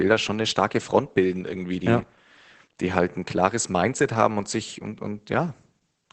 will da schon eine starke Front bilden irgendwie, die, ja. die halt ein klares Mindset haben und sich und, und ja,